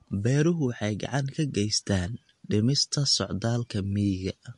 Beeruhu waxay gacan ka geystaan ??dhimista socdaalka miyiga.